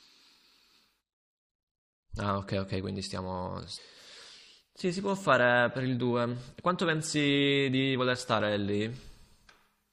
Ah, ok, ok, quindi stiamo, stiamo Sì, si può fare per il 2. Quanto pensi di voler stare lì?